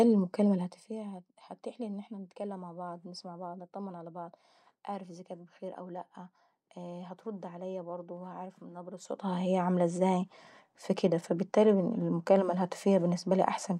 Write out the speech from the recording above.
المكالمة الهاتفية هتتيحلي ان احنا نتكلم مع بعض نسمع بعض نطمن ع بعض، نعرف ان كانت بخير ولا لاءة ، هترد عليا برضه وهنعرف من نبرة صوطها هي عاملة ازاي فاكدا فالبتالي المكالمة الهاتفية احسن